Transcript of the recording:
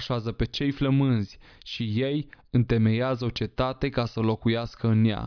așează pe cei flămânzi și ei întemeiază o cetate ca să locuiască în ea.